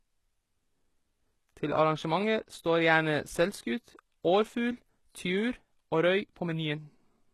Til arrangementer står gjerne selvskutt orrfugl, tiur og røy på menyen.